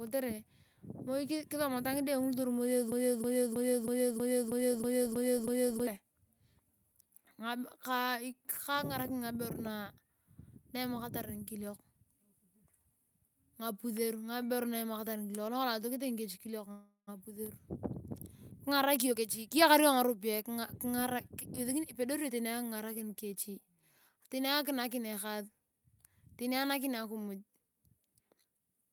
kotere moi kisomata ngide ngulu torumosi esukulu dae ka akinyarakin ngabe na emamakatar ngikiliove ngapuser kenyakar iyong ngaropiyae ipedori iyong akingarakin kechi tani alnakin ekaastani ainakin akimuy.